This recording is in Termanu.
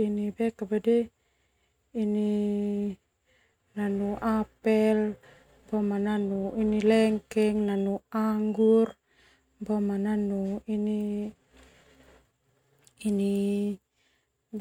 ini nanu apel, boma nanu ini lengkeng, nanu anggur, boma nanu ini ini